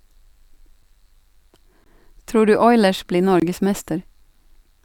Tror du Oilers blir norgesmester?